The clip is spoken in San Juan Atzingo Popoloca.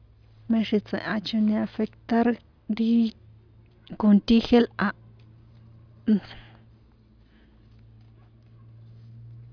Mé xi tsoe̱hachoni afectar ri con ti gel